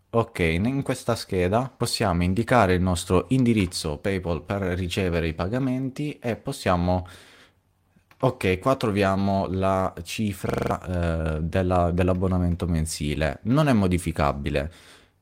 Ok, in questa scheda possiamo indicare il nostro indirizzo PayPal per ricevere i pagamenti e possiamo... Ok, qua troviamo la cifra eh, della, dell'abbonamento mensile, non è modificabile